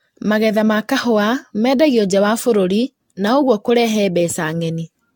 Magetha ma kahũa mendangio nja wa bũrũri na ũguo kũrehe mbeca ng'eni